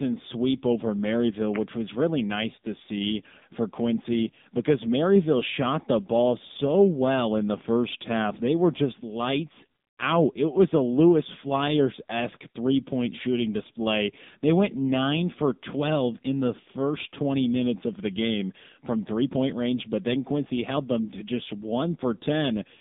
sweep over Maryville, which was really nice to see for Quincy because Maryville shot the ball so well in the first half. They were just lights out. It was a Lewis Flyers esque three point shooting display. They went nine for 12 in the first 20 minutes of the game from three point range, but then Quincy held them to just one for 10